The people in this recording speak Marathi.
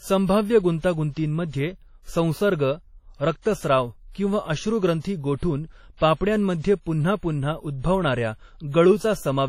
संभाव्य गुंतागुंतींमध्ये, संसर्ग, रक्तस्त्राव किंवा अश्रू ग्रंथी गोठून पापण्यांमध्ये पुन्हा पुन्हा उद्भवणाऱ्या गळूचा समावेश